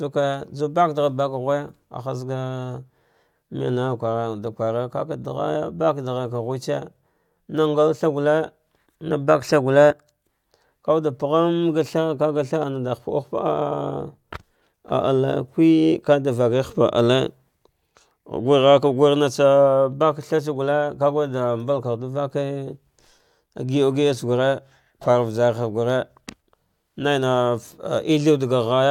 juw ba daghar baka ghe kaza ga melnana kwaza da kwara aih baɗa gharka ghetse, na nga thal gulle, na baka tha gulle kawuda pagh aniga tha ga tha ana hapuau gapaa ah alle kwe e vaɗa fake hapa alle zaka gha gumatsa baka thatse gulle vagurda mb alkaghudu vake gi au gidatsa gure kurvaja rha gure naina tehtir wude ga ghaya.